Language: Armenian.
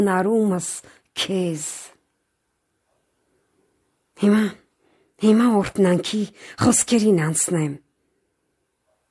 խոնարհումս քեզ Հիմա հիմա օրտնանքի խոսքերին անցնեմ։